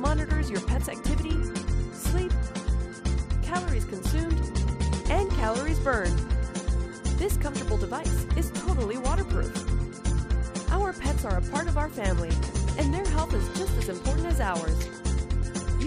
monitors your pet's activity, sleep, calories consumed, and calories burned. This comfortable device is totally waterproof are a part of our family, and their health is just as important as ours.